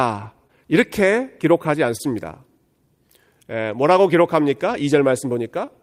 이렇게 기록하지 않습니다. 예, 뭐라고 기록합니까? 2절 말씀 보니까